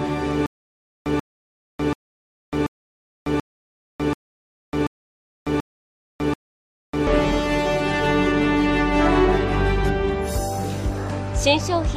新商品